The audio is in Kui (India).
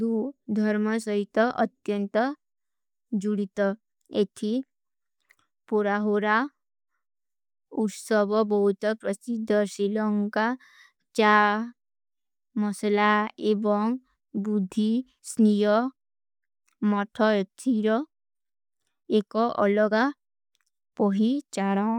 ଧର୍ମ ସାହିତା ଅତ୍ଯାଂତା ଜୁଡିତା ଏଥୀ। ପୁରାହୁରା ଉସ୍ସଵା ବୋଧ ପ୍ରସିଦ୍ଧା ସିଲଂକା ଚା, ମସଲା ଏବଂଗ ବୁଧୀ ସ୍ନିଯା ମଥା ଏଥୀର ଏକ ଅଲଗା ପୋହୀ ଚାରା। ପୁରାହୁରା ଉସ୍ସଵା ବୋଧ ପ୍ରସିଦ୍ଧା ସିଲଂକା ଚା, ମସଲା ଏକ ଅଲଗା ପୋହୀ ଚାରା।